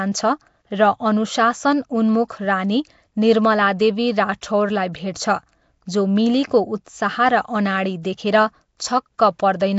जान्छ र अनुशासन उन्मुख रानी, निर्मला देवी राठौरलाई भेट्छ, जो मिलीको उत्साह र अनाडी देखेर छक्क पर्दैनन्।